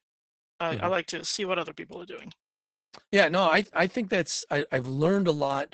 I, mm-hmm. I like to see what other people are doing. Yeah, no, I I think that's I, have learned a lot.